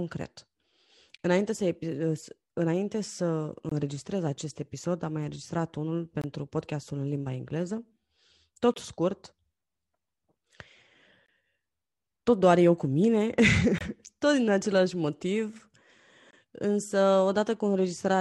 concret. Înainte să, epi- înainte să înregistrez acest episod, am mai înregistrat unul pentru podcastul în limba engleză, tot scurt, tot doar eu cu mine, tot din același motiv, însă odată cu înregistrarea